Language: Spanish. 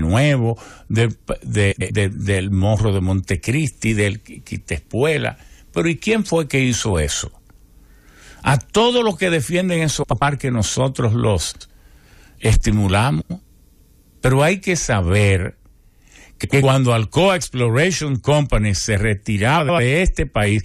Nuevo, del, de, del Morro de Montecristi, del Quitespuela. Pero ¿y quién fue que hizo eso? A todos los que defienden esos parques nosotros los estimulamos, pero hay que saber que cuando Alcoa Exploration Company se retiraba de este país,